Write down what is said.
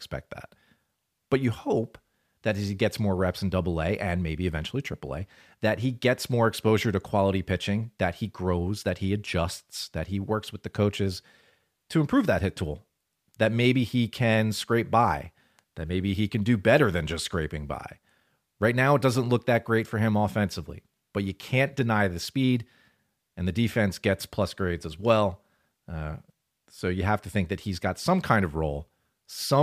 expect that. But you hope that as he gets more reps in double A and maybe eventually triple A, that he gets more exposure to quality pitching, that he grows, that he adjusts, that he works with the coaches, to improve that hit tool, that maybe he can scrape by, that maybe he can do better than just scraping by. Right now, it doesn't look that great for him offensively, but you can't deny the speed, and the defense gets plus grades as well. Uh, so you have to think that he's got some kind of role, some